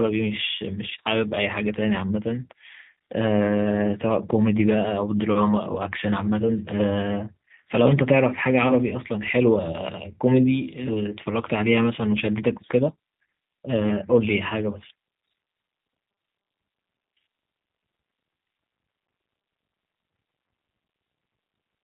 عربي مش مش حابب اي حاجه تاني عامه أه سواء كوميدي بقى او دراما او اكشن عامه أه فلو انت تعرف حاجه عربي اصلا حلوه آه، كوميدي آه، اتفرجت عليها مثلا وشدتك وكده أه قول لي حاجه بس